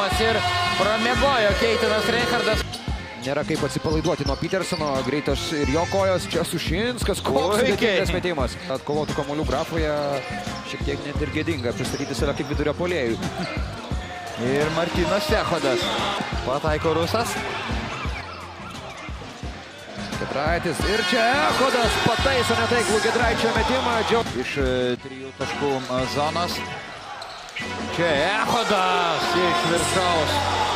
ir pramiegojo Keitinas Richardas. Nėra kaip atsipalaiduoti nuo Petersono, greitas ir jo kojos, čia Sušinskas, koks sudėtingas metimas. Atkovotų kamuolių grafoje šiek tiek net ir gėdinga pristatyti save kaip vidurio polėjų. Ir Martinas Sehodas. Pataiko Rusas. Gedraitis ir čia Ehodas pataiso netaiklų Gedraičio metimą. Džiau... Iš e, trijų taškų zonos. Čia Ehodas iš viršaus.